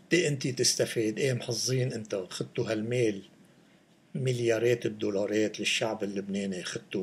انت تستفيد ايه محظين انت خدتوا هالميل مليارات الدولارات للشعب اللبناني خدتوه